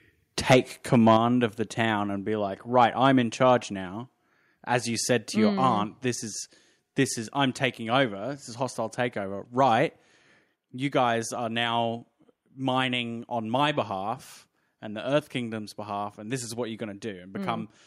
take command of the town and be like, right, I'm in charge now. As you said to your mm. aunt, this is this is I'm taking over. This is hostile takeover. Right. You guys are now mining on my behalf and the Earth Kingdom's behalf, and this is what you're going to do, and mm. become mm.